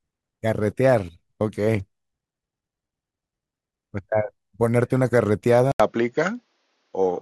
Carretear. Ok. O sea, ponerte una carreteada aplica o,